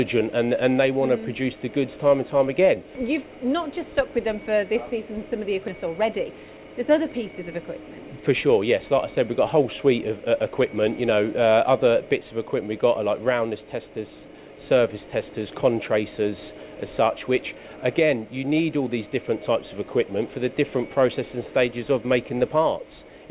diligent and, and they want to mm. produce the goods time and time again. You've not just stuck with them for this piece and some of the equipment us already, there's other pieces of equipment. For sure, yes. Like I said, we've got a whole suite of uh, equipment. You know, uh, other bits of equipment we've got are like roundness testers, surface testers, Contracers as such, which again, you need all these different types of equipment for the different processes and stages of making the parts.